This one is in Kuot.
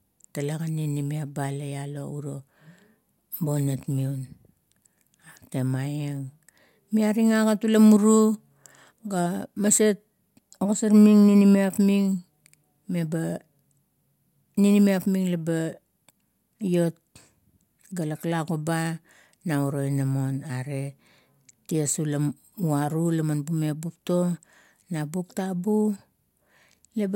talet ninimiap ba ialo urio bonat miun. Temaieng, miaring agat ula muru ga maset ogasar ming ninimiap ming meba, ninimiap ming leba lot ga laklagoba nauro inamon, are ties ula waru, bumebup to na buk tabu, laba